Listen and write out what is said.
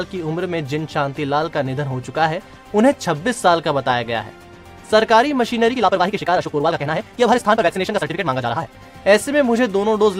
की उम्र में जिन शांतिलाल का निधन हो चुका है उन्हें 26 साल का बताया गया है सरकारी मशीनरी की लापरवाही के शिकार अशोक पोरवाल का कहना है कि अब हर स्थान पर वैक्सीनेशन का सर्टिफिकेट मांगा जा रहा है ऐसे में मुझे दोनों डोज